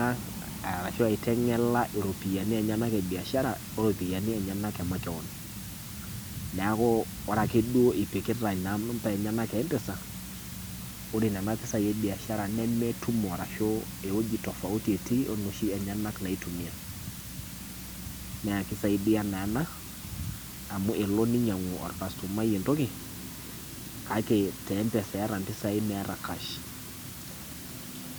ashu aiteng'ela iropiani enyena e biashara o iropiani enyena e makewan. Neaku ore ake duo ipikita inampai enyena e empesa, ore nena nampai e biashara nemeetumo arashu ewueji tofauti etii o nooshi enyena naitumia, naa ekeisaidia naa ena amu elo ninye neinyangu olkastomai entoki, kake te empesa eata impisai meata kash.